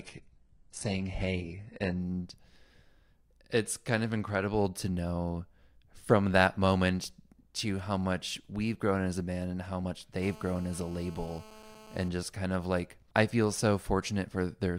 like saying hey and it's kind of incredible to know from that moment to how much we've grown as a band and how much they've grown as a label and just kind of like I feel so fortunate for their